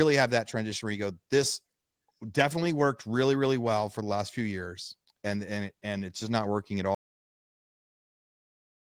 really have that transition where you go, this definitely worked really, really well for the last few years. And, and and it's just not working at all